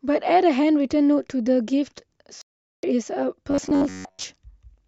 but add a handwritten note to the gift so is a personal touch